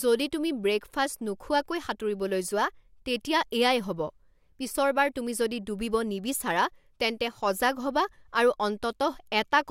যদি তুমি ব্ৰেকফাষ্ট নোখোৱাকৈ সাঁতুৰিবলৈ যোৱা, তেতিয়া এয়াই হ'ব। পিছৰবাৰ তুমি যদি ডুবিব নিবিচাৰা, তেন্তে সজাগ হ'বা আৰু অন্ততঃ এটা